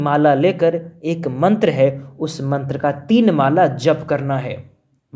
माला लेकर एक मंत्र है उस मंत्र का तीन माला जप करना है